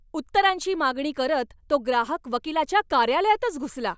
उत्तरांची मागणी करत तो ग्राहक वकिलाच्या कार्यालयातच घुसला!